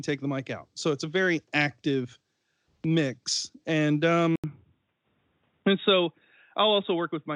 take the mic out. So it's a very active mix, and um, and so I'll also work with my